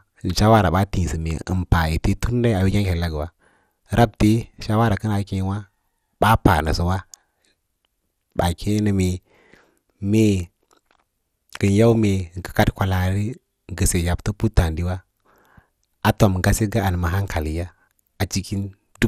ən shaawara baa tíísə pa ete tim yayi ngə ngēkelekwa nawe shawara kəns keẽ ba pa nəsəwa ɓaa keẽ nə mee mee ngən yau mee ngə kad kwalaari ngə se yab to puttǎǎdiwawa afon ngasə ngə an ma hankahya ciki duk